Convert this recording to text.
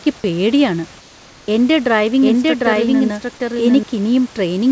പേടിയാണ്, എന്‍റെ ഡ്രൈവിംഗ് ഇൻസ്ട്രക്ടറിൽ നിന്ന് എനിക്കിനിയും ട്രെയിനിംഗ്